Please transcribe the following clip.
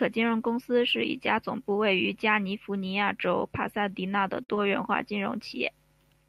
金融公司是一家总部位于加尼福尼亚州帕萨迪纳的多元化金融企业。